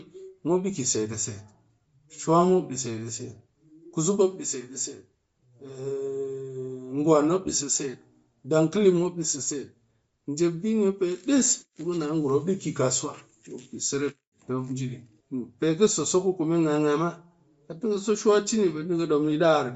mop dɨ set a set shwa mop di set a set kuzuk mop di set a set, gwan mop di set a set, dankale mop di set a set njep bi ni pe des ku ka naa ngurum ni mop di set a set ngurum mop di ki kasuwa be mop ki serep pe ti mop nji di pe ka soso ku kume ngaa-ngaa maa kat ni ka so swa chini be ni ki dom dar